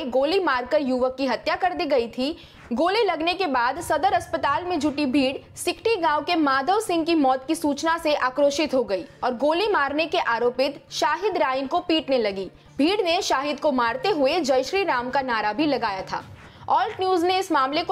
गोली मारकर युवक की हत्या कर दी गई थी गोली लगने के बाद सदर अस्पताल में जुटी भीड़ सिकटी गांव के माधव सिंह की मौत की सूचना से आक्रोशित हो गई और गोली मारने के आरोपित शाहिद राइन को पीटने लगी भीड़ ने शाहिद को मारते हुए जय श्री राम का नारा भी लगाया था ऑल्ट न्यूज ने इस मामले को